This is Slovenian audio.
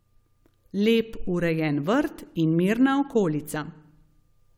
Lep, urejen vrt in mirna okolica.